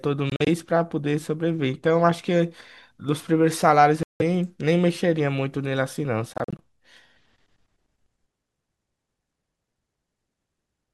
todo mês para poder sobreviver. Então, eu acho que dos primeiros salários eu nem, nem mexeria muito nele assim, não, sabe?